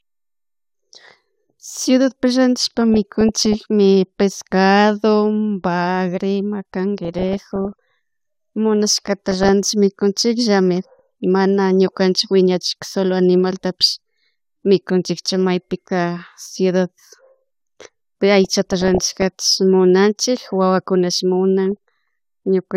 Ciudadpi rantishpa mikunchikmi pescado, bagre, ima cangrerejo, munashkata ratish mikunchikllami mana ñukanchik wiñarishka solo animal tapish mikunchik chamaypika ciudadpi chayta rantishkachik munanchik wawakunash munan ñukanchik